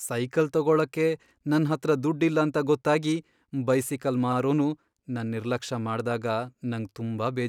cycle ತಗೋಳಕ್ಕೆ ನನ್ ಹತ್ರ ದುಡ್ ಇಲ್ಲ ಅಂತ ಗೊತ್ತಾಗಿ ಬೈಸಿಕಲ್ ಮಾರೋನು ನನ್ ನಿರ್ಲಕ್ಷ ಮಾಡ್ದಾಗ ನಂಗ್ ತುಂಬಾ